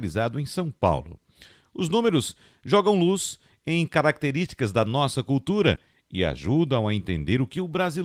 realizado em São Paulo. Os números jogam luz em características da nossa cultura e ajudam a entender o que o brasileiro